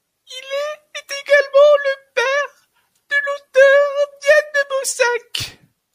Il est également le père de l'auteur Diane de Beausacq.